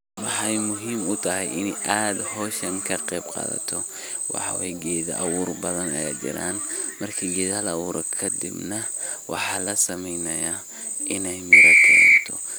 waxay muhiim utahay ini aad hawshan ka qayb qaadato, waxaa way geedo abuur badan ayaa jiraan ,marki geedaha la abuuro kadib neh, waxaa lasameynaya in ay miro keento,